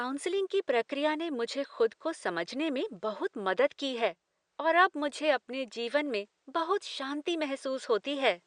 Counselling की प्रक्रिया ने मुझे खुद को समझने में बहुत मदद की है और अब मुझे अपने जीवन में बहुत शांति महसूस होती है।